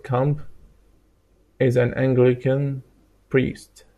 Widdecombe, is an Anglican priest.